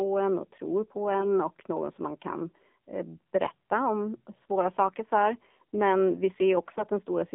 på en och tror på en och någon som man kan eh, berätta om svåra saker för. Men vi ser också att en stora